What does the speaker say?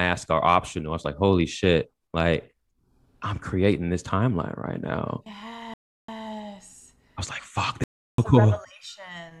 are optional. I was like, holy shit, like I'm creating this timeline right now. Yes. I was like, fuck, this cool. Revelations.